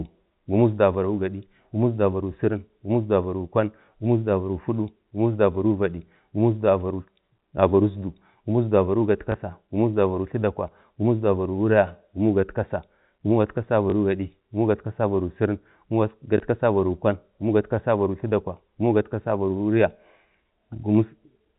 gumuk isu avaro gadi, gumuk isdu avaro sirin, gumuk isdu avaro kwan, gumuk isdu avaro fudu, gumuk isdu avaro vad, gumuk isdu avaro isdu, gumuk isdu avaro gatkasa, gumuk isdu avaro tladakwa, gumuk isdu avaro wulya, gumuk gatkasa, gumuk gatkasa avaro gad, gumuk gatkasa avaro sirin, gumuk gatkasa avaro kwan, gumuk gatkasa avaro tladakwa, gumuk gatkasa avaro wulya, gumuk